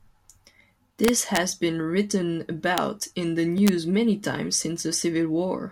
This has been written about in the news many times since the Civil War.